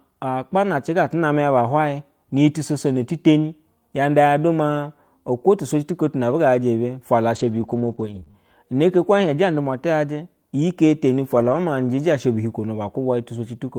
alapomoshe ga atu name yaba hwaye ni yi tusosono etini yanda ya du ma oko tusaci tuna aba nga yajɛ yebe tula asha biyikwo mopo ighe kle ko ehie ige ndumua at yajɛ a tubula ru soci ta a